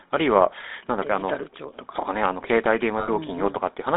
あるいは、なんだっけ、あの、とかね、あの、携帯電話料金よとかって話